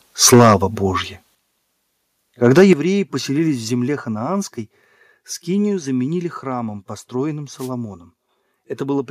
слава Божья. Когда евреи поселились в земле ханаанской, Скинию заменили храмом, построенным Соломоном. Это было